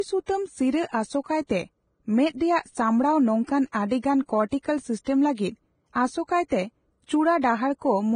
ᱥᱩᱛᱟᱹᱢ ᱥᱤᱨᱟᱹ ᱟᱥᱳᱠᱟᱭᱛᱮ ᱢᱮᱫ ᱨᱮᱭᱟᱜ ᱥᱟᱢᱲᱟᱣ ᱱᱚᱝᱠᱟᱱ ᱟᱹᱰᱤᱜᱟᱱ ᱠᱚᱨᱴᱤᱠᱟᱞ ᱥᱤᱥᱴᱮᱢ ᱞᱟᱹᱜᱤᱫ ᱟᱥᱳᱠᱟᱭᱛᱮ ᱪᱩᱲᱟᱹ ᱰᱟᱦᱟᱨ ᱠᱚ